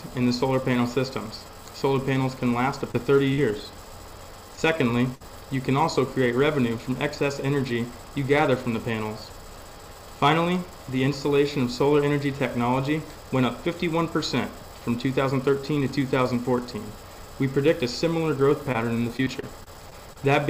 in the solar panel systems. Solar panels can last up to 30 years. Secondly, you can also create revenue from excess energy you gather from the panels. Finally, the installation of solar energy technology went up 51% from 2013 to 2014. We predict a similar growth pattern in the future. That